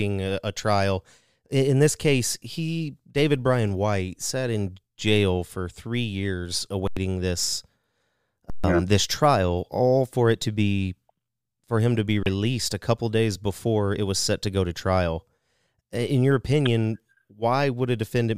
a, a, trial. In this case, he David Brian White sat in jail for three years awaiting this um, yeah. this trial, all for it to be for him to be released a couple days before it was set to go to trial. In your opinion, why would a defendant